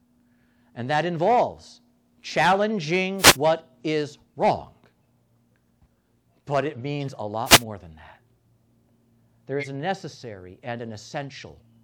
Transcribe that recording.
and that involves challenging what is wrong. But it means a lot more than that. There is a necessary and an essential